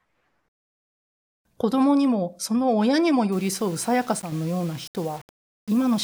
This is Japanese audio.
子供にもその親にも寄り添うさやかさんのような人は今の